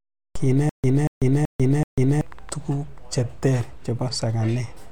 kiinetgei tuguk che ter chebo sakanet